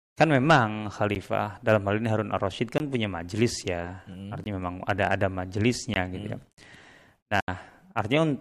kan memang khalifah dalam hal ini Harun Al Rashid kan punya majelis ya. Hmm. Artinya memang ada ada majelisnya gitu ya. Nah, artinya untuk